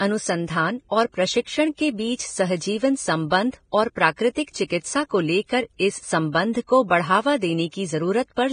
अनुसंधान और प्रशिक्षण के बीच सहजीवन संबंध और प्राकृतिक चिकित्सा को लेकर इस संबंध को बढ़ावा देने की जरूरत पर